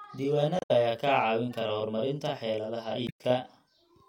Diiwaanada ayaa kaa caawin kara horumarinta xeeladaha iibka.